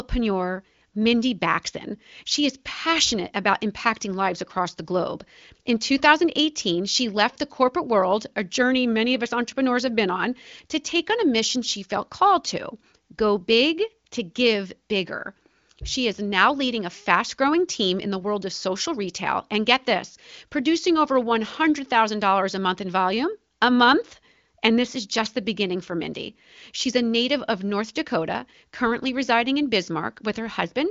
solopreneur, Mindy Backsen. She is passionate about impacting lives across the globe. In 2018, she left the corporate world, a journey many of us entrepreneurs have been on, to take on a mission she felt called to go big to give bigger. She is now leading a fast growing team in the world of social retail. And get this producing over $100,000 a month in volume a month. And this is just the beginning for Mindy. She's a native of North Dakota, currently residing in Bismarck with her husband,